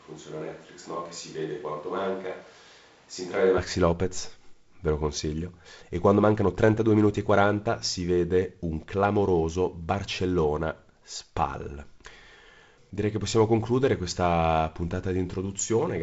funziona Netflix, no? che si vede quanto manca, si intravede Maxi Lopez, ve lo consiglio, e quando mancano 32 minuti e 40 si vede un clamoroso Barcellona Spal. Direi che possiamo concludere questa puntata di introduzione,